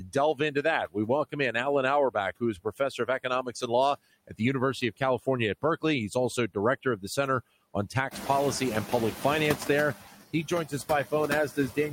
delve into that, we welcome in Alan Auerbach, who is professor of economics and law at the University of California at Berkeley. He's also director of the Center on Tax Policy and Public Finance there. He joins us by phone, as does Daniel